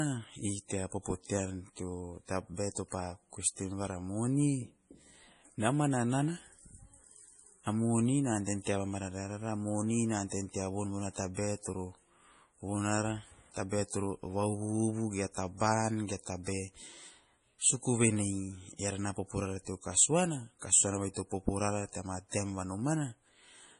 ei tea popo tean tea tabae topa question vara mo1on mana nana a mom na ante niana tea va mararae arara, a moni na ante rara tea von bona tabae toro von ara, vauvuvu, ge a taba`an ge a tabae toro von ara, vauvuvu, ge a taba`an ge a tabae suku venei eana na popo rara teo kasuana, kasuana vai to popo rara tea ma taem va nomana